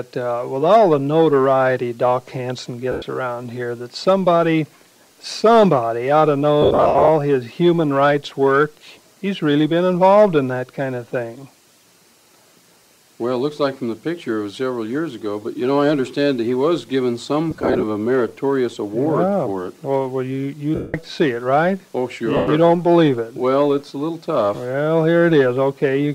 uh, with all the notoriety Doc Hanson gets around here, that somebody, somebody ought to know about all his human rights work? He's really been involved in that kind of thing. Well, it looks like from the picture it was several years ago, but you know, I understand that he was given some kind of a meritorious award yeah. for it. Well, well, you you like to see it, right? Oh, sure. You, you don't believe it. Well, it's a little tough. Well, here it is. Okay, you